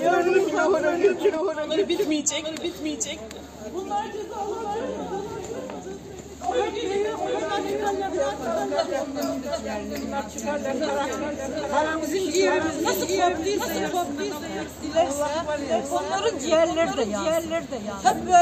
Yavrumun haklarını bile oraya götür. Davaları bitmeyecektir. Bunlar cezalandırılmadığı Bunlar çıkarlar yapma. Çıkarlar. Bunların da ciğerleri. çıkarlar. Para, Bizim ciğerimiz nasıl koptuysa yarısından alıp gittilerse onların ciğerleri de yansın.